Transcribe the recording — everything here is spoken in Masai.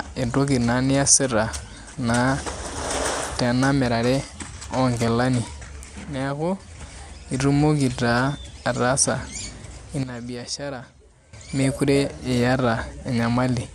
entoki niasita tenamirare onkilani neaku itumoki na ataasa enabiashara mekute iyata enyamali